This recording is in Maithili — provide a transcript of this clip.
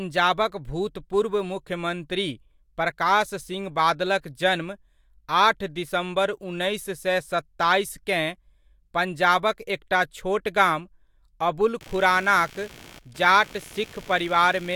पंजाबक भूतपूर्व मुख्यमन्त्री प्रकाश सिंह बादलक जन्म आठ दिसम्बर उन्नैस सए सत्ताइसकेँ, पंजाबक एकटा छोट गाम, अबुल खुरानाक, जाट सिख परिवारमे